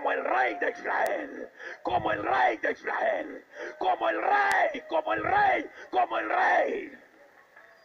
el rey de Israel, como el rey de Israel, como el rey, como el rey, como el rey.